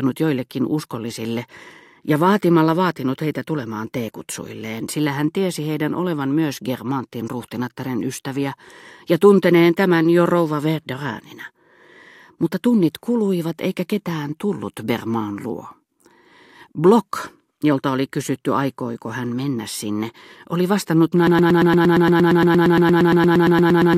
joillekin uskollisille ja vaatimalla vaatinut heitä tulemaan teekutsuilleen, sillä hän tiesi heidän olevan myös Germantin ruhtinattaren ystäviä ja tunteneen tämän jo rouva Verderäänina. Mutta tunnit kuluivat eikä ketään tullut Bermaan luo. Block, jolta oli kysytty aikoiko hän mennä sinne, oli vastannut